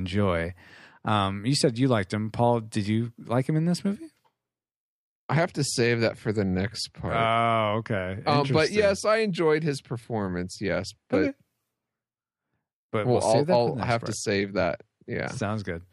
enjoy. Um, you said you liked him, Paul. Did you like him in this movie? I have to save that for the next part. Oh, okay. Um, but yes, I enjoyed his performance. Yes, but okay. but we'll, we'll I'll, I'll have part. to save that. Yeah, sounds good.